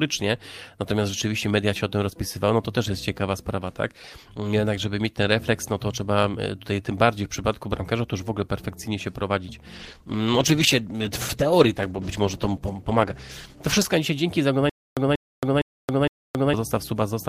notorycznie, natomiast rzeczywiście media się o tym rozpisywały, no to też jest ciekawa sprawa, tak? Jednak, żeby mieć ten refleks, no to trzeba e, tutaj tym bardziej w przypadku bramkarza to już w ogóle perfekcyjnie się prowadzić. Mm, oczywiście w teorii, tak, bo być może to mu pomaga. To wszystko dzisiaj dzięki za oglądanie, zostaw suba, zostaw